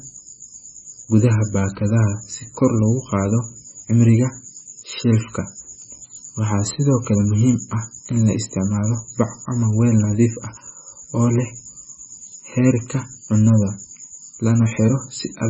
gudaha bakadaha,,waxaa sido kale muhiim ah in la isticmaalaa back,